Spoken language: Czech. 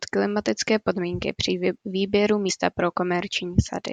klimatické podmínky při výběru místa pro komerční sady.